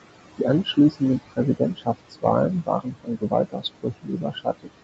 Die anschließenden Präsidentschaftswahlen waren von Gewaltausbrüchen überschattet.